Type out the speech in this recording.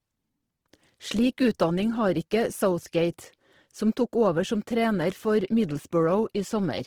Slik utdanning har ikke Southgate, som tok over som trener for Middlesbrough i sommer.